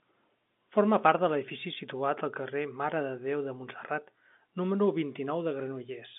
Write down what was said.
Forma part de l'edifici situat al carrer Mare de Déu de Montserrat, número vint-i-nou, de Granollers.